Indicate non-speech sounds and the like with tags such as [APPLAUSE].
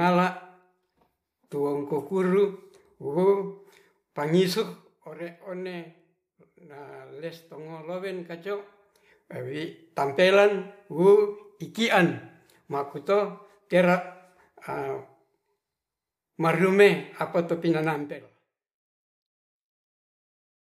mangala tuong kukuru' wo pangisuh ore one na les tongolowen kacu wi tampelang wu ikian makuto tera [HESITATION] marrume apato pinanampel.